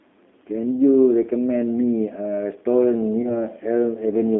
can you recommend me a restaurant near Elm Avenue